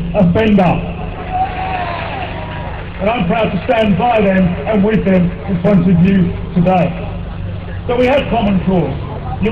offender. And I'm proud to stand by them and with them in front of you today. So we have common cause. You'll